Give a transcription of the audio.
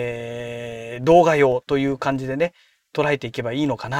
えー、動画用という感じでね、捉えていけばいいのかな